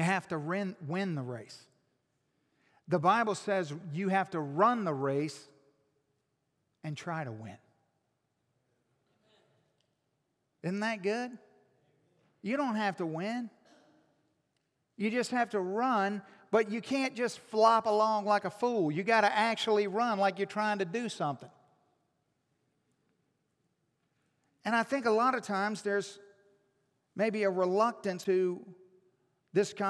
have to win the race. The Bible says you have to run the race and try to win. Isn't that good? You don't have to win. You just have to run, but you can't just flop along like a fool. You got to actually run like you're trying to do something. And I think a lot of times there's maybe a reluctance to this